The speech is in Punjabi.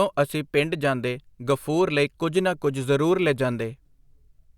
ਅਸੀਂ ਪਿੰਡ ਜਾਂਦੇ ਗ਼ਫੂਰ ਲਈ ਕੁਝ ਨਾ ਕੁਝ ਜ਼ਰੂਰ ਲਿਜਾਂਦੇ.